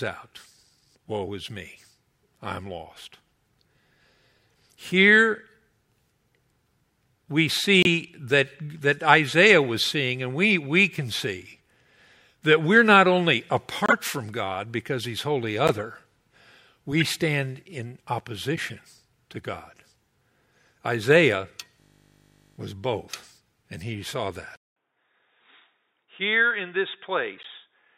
out, Woe is me, I'm lost. Here we see that, that Isaiah was seeing, and we, we can see that we're not only apart from God because He's wholly other we stand in opposition to God. Isaiah was both, and he saw that. Here in this place, we can